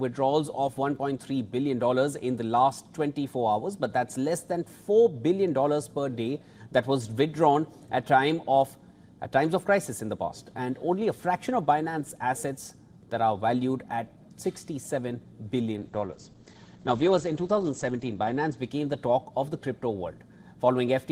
withdrawals of $1.3 billion in the last 24 hours, but that's less than $4 billion per day that was withdrawn at, time of, at times of crisis in the past, and only a fraction of Binance assets that are valued at $67 billion. Now, viewers, in 2017, Binance became the talk of the crypto world. Following